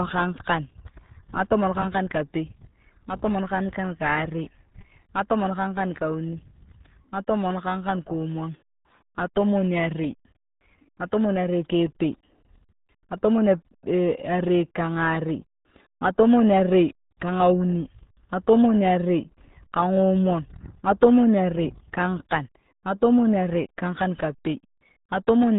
kangakan ngatomon ka angan kapei ngatomon ka ngakan karei ngatomon ka angakan kauni ngatomon ka akangakau koomon ngatomoniarei ngatomoniarei ke epei ngatomian rei ka ngarei ngatomian rei ka ngauni ngatomian rei ka ngoomon ngatomoniarei ka ngakan ngatomoniarei ka ngakan kapei ngatomoniarei